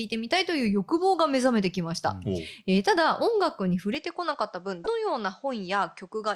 いてみたいという欲望が目覚めてきました。えー、ただ、音楽に触れてこなかった分、のような本や曲が